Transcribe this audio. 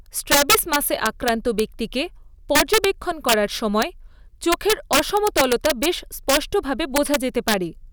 স্ট্র্যাবিসমাসে আক্রান্ত ব্যক্তিকে পর্যবেক্ষণ করার সময় চোখের অসমতলতা বেশ স্পষ্টভাবে বোঝা যেতে পারে।